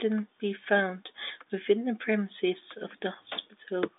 be found within the premises of the hospital.